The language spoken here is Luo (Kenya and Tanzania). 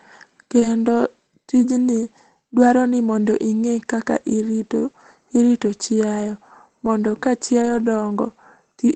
kendo tijni dwaro ni mondo inge kaka irito ,irito chiayo mondo ka chiaye odongo to